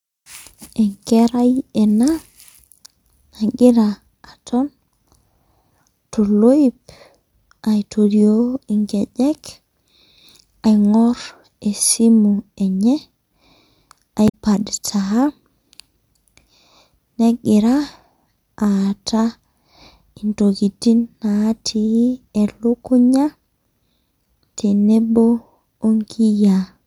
Enkerai ena .nagira aton toloip aitorio nkejek aing'or esimu enye. iPad taa. negira aata intokitin natii elukunya tenebo onkiyiaa.